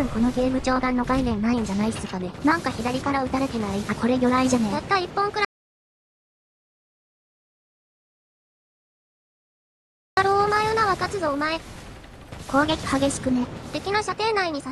このゲーム長弾の概念ないんじゃないっすかね。なんか左から撃たれてないあ、これ魚雷じゃねたった1本くら野郎お前うなは勝つぞお前。攻撃激しくね。敵の射程内に誘